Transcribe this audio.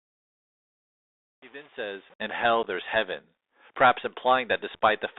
existence. He then says, In hell there's heaven, perhaps implying that despite the